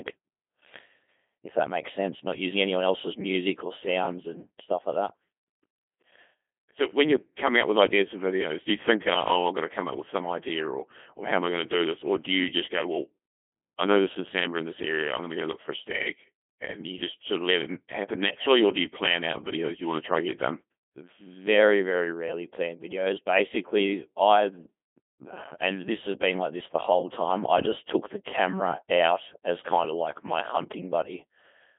like if that makes sense, not using anyone else's music or sounds and stuff like that. So when you're coming up with ideas for videos, do you think, uh, oh, I've got to come up with some idea or, or how am I going to do this? Or do you just go, well, I know there's some samba in this area. I'm going to go look for a stag. And you just sort of let it happen naturally, or do you plan out videos you want to try get done? Very, very rarely plan videos. Basically, I, and this has been like this the whole time, I just took the camera out as kind of like my hunting buddy.